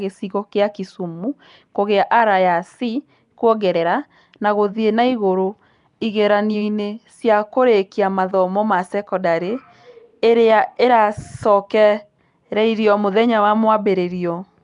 gĩcigo gĩa kisumu kũgĩa ara ya C kuongerera na gũthie na igũrũ igeranio-inĩ cia kũrĩkia mathomo ma sekondarĩ irĩa irarekereirio mũthenya wa mwambĩrĩrio.